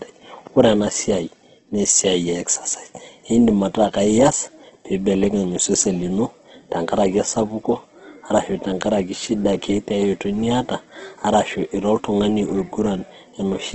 , ore sii engae naa idim aaku iyas exercise pee ibelekeny osesen lino tengaraki esapuko, ashu tengaraki shida ake niyata ashu tenaa ira oltung'ani oinguran enoshi